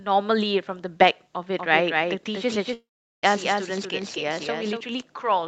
normally from the back of it right the teachers actually us and students can see us so we literally crawled